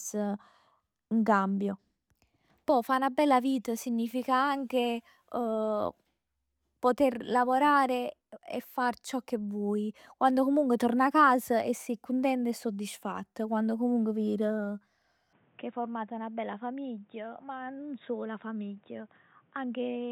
in cambio. Pò fa 'na bella vita significa anche poter lavorare e fare ciò che vuoi. Quando comunque tuorn 'a cas e si cuntent e soddisfatt. Quando comunque vir che 'e format 'na bella famiglia. Ma nun solo 'na famiglia. Anche